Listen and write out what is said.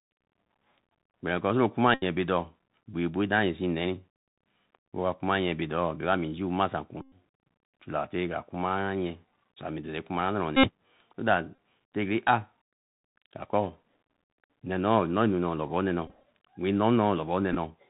dara koma nnarone so that tay kin ah, ka kor nne noo in nee anu noor lobo ye, nnoo lobo neno, noo anu noo lobo neno,